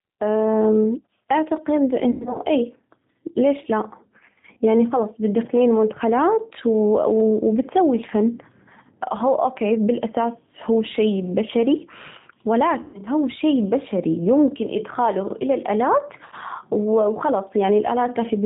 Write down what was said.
أعتقد إنه إيه ليش لا؟ يعني خلاص بتدخلي مدخلات وبتسوي الفن أوكي بالأساس هو شي بشري، ولكن هو شي بشري يمكن إدخاله إلى الآلات وخلاص يعني الآلات تفي